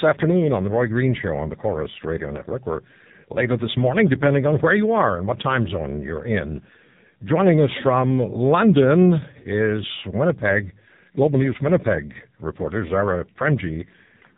afternoon on The Roy Green Show on the Corus Radio Network, or later this morning, depending on where you are and what time zone you're in. Joining us from London is Winnipeg, Global News Winnipeg reporter Zara Premji.